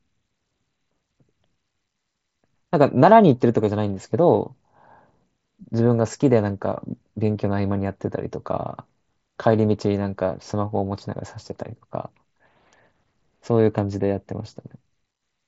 なんか、習いに行ってるとかじゃないんですけど、自分が好きでなんか、勉強の合間にやってたりとか、帰り道になんかスマホを持ちながら指してたりとか、そういう感じでやってましたね。